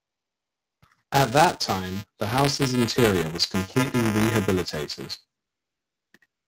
At that time, the house's interior was completely rehabilitated.